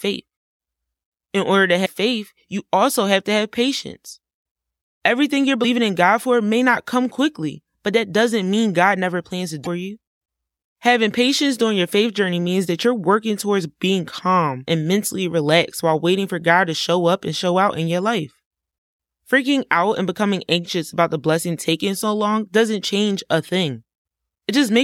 faith in order to faith, you also have to have patience. Everything you're believing in God for may not come quickly, but that doesn't mean God never plans to for you. Having patience during your faith journey means that you're working towards being calm and mentally relaxed while waiting for God to show up and show out in your life. Freaking out and becoming anxious about the blessing taking so long doesn't change a thing. It just makes